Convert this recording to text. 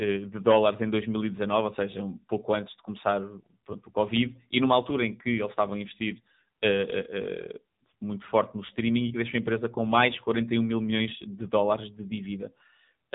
de dólares em 2019, ou seja, um pouco antes de começar pronto, o Covid, e numa altura em que eles estavam a investir muito forte no streaming e que deixou a empresa com mais 41 mil milhões de dólares de dívida.